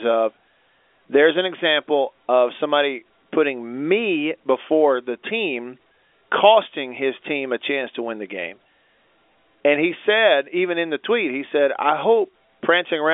of there's an example of somebody putting me before the team, costing his team a chance to win the game. And he said, even in the tweet, he said, I hope prancing around